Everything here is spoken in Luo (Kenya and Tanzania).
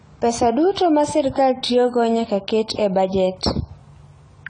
Pesa duto ma sirkal tiyogo nyaka ket e bajet.